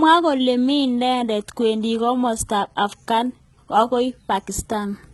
kole mi inendet kwendi kimosta ab Afghan akoi Pakistan.